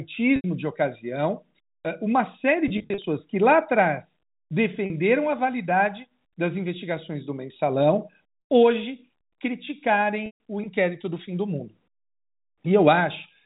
garantismo de ocasião, eh, uma série de pessoas que lá atrás defenderam a validade das investigações do mensalão, hoje criticarem o inquérito do fim do mundo. E eu acho